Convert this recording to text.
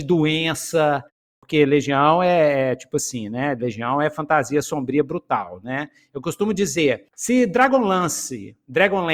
doença, porque Legião é, é, tipo assim, né? Legião é fantasia sombria brutal, né? Eu costumo dizer, se Dragonlance,